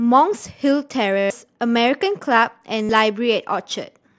Monk's Hill Terrace American Club and Library at Orchard